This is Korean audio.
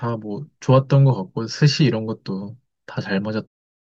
다 뭐 좋았던 것 같고, 스시 이런 것도 다 잘 맞았던 것 같고요.